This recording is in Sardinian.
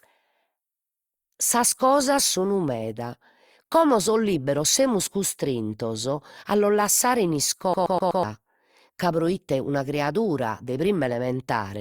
sas cosas sun meda, como sos libberos semus costrintos a los lassare in iscola, ca proite una criadura de primma elementare